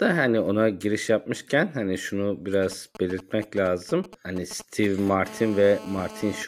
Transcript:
hani ona giriş yapmışken hani şunu biraz belirtmek lazım. Hani Steve Martin ve Martin